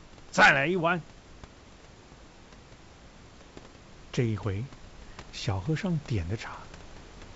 再来一碗。这一回，小和尚点的茶